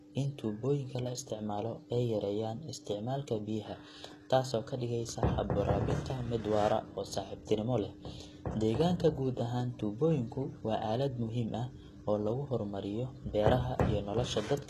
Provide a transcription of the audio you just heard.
in tubooyinka la isticmaalo ay yareeyaan isticmaalka biyaha taasoo ka dhigaysa hab waraabinta mid waara oo saaxiibtinimo leh deegaanka guud ahaan tubooyinku waa aalad muhiim ah oo lagu horumarinayo beeraha iyo nolosha dadka